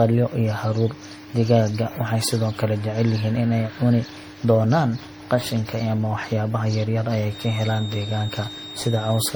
qalyo, iyo hadhuudh. Digaagga waxay sidoo kale jecel yihiin in ay cuni doonaan qashinka ama waxyaabaha yaryar ee ay ka helaan deegaanka, sida cawska